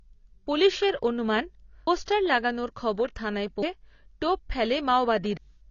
পুলিশের অনুমান পোস্টার লাগানোর খবর থানায় টোপ, ফেলে, মাওবাদীরা